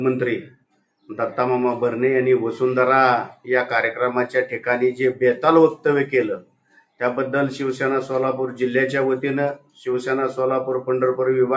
पालकमंत्री दत्तामामा भरणे यांनी वसुंधरा या कार्यक्रमाच्या ठिकाणी जे बेताल वक्तव्य केलं त्याबद्दल शिवसेना सोलापूर जिल्ह्याच्या वतीनं शिवसेना सोलापूर पंढरपूर